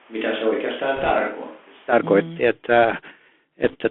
mitä se oikeastaan tarkoitti. Se tarkoitti, mm. että, että